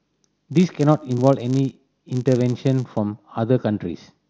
this cannot involve any intervention from other countries